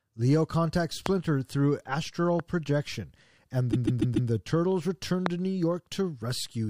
Leo contacts Splinter through astral projection, and the turtles return to New York to rescue